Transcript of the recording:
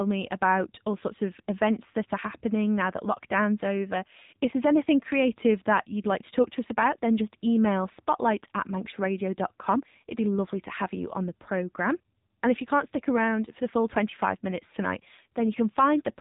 me about all sorts of events that are happening now that lockdown's over. If there's anything creative that you'd like to talk to us about, then just email spotlight at manxradio.com. It'd be lovely to have you on the programme. And if you can't stick around for the full 25 minutes tonight, then you can find the